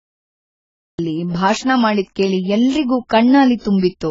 ಭಾಷಣ ಮಾಡಿದ್ ಕೇಳಿ ಎಲ್ರಿಗೂ ಕಣ್ಣಾಲಿ ತುಂಬಿತ್ತು.